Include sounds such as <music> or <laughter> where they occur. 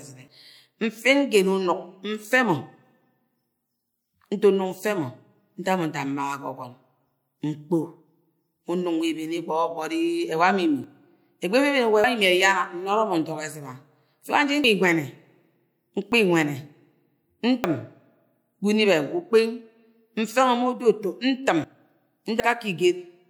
ezime mfi ngene unuk mfemo nda unuk mfe mo nda mo nda mbuga ga ogon nkpo unuk nwe ebene gbogbori ewa mo imi <unintelligible> mfi nwa nji nkpa inwene nkpa inwene ntim ga unip egwu kpeng mfe mo ma uda utu ntim nda akaka igen